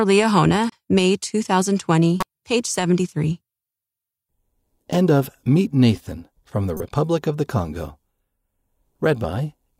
Liahona, May 2020, page 73. End of Meet Nathan from the Republic of the Congo. Read by